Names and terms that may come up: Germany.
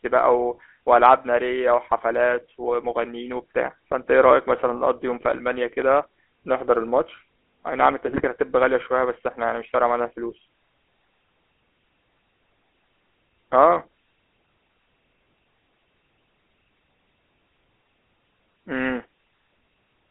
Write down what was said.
بقى و... وألعاب نارية وحفلات ومغنيين وبتاع فأنت ايه رأيك مثلا نقضي يوم في ألمانيا كده نحضر الماتش أي نعم التذاكر هتبقى غالية شوية بس احنا يعني مش فارقة معانا الفلوس اه امم